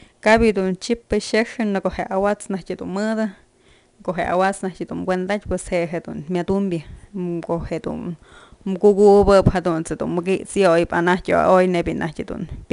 Kabë yëdun chyp xëxë në ko'o je'e awat's najtyë dun mëdë, ko'o je'e awat's najtyë dun kuenda atyë pues je'e jedun myadumbyë ko'o jedun kukubëp jadunt's jedun wikisyoyëp anajtyë aoy nebyë najtyë dun